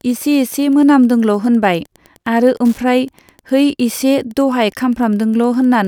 इसे इसे मोनामदोंल' होनबाय आरो ओमफ्राय है इसे दहाय खामफ्रामदोंल' होननानै